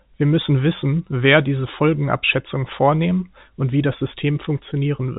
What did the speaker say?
Wir müssen wissen, wer diese Folgenabschätzung vornehmen und wie das System funktionieren